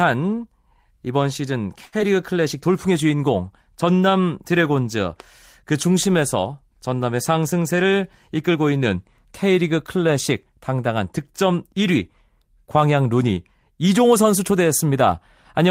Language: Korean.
강한 이번 시즌 캐리어 클래식 돌풍의 주인공 전남 드래곤즈 그 중심에서 전남의 상승세를 이끌고 있는 K리그 클래식 당당한 득점 1위 광양 루니 이종호 선수 초대했습니다.